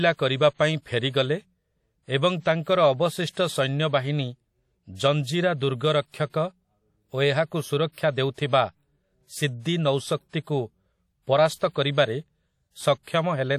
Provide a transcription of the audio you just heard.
କରିବା ପାଇଁ ଫେରିଗଲେ ଏବଂ ତାଙ୍କର ଅବଶିଷ୍ଟ ସୈନ୍ୟବାହିନୀ ଜଞ୍ଜିରା ଦୁର୍ଗରକ୍ଷକ ଓ ଏହାକୁ ସୁରକ୍ଷା ଦେଉଥିବା ସିଦ୍ଦି ନୌଶକ୍ତିକୁ ପରାସ୍ତ କରିବାରେ ସକ୍ଷମ ହେଲେ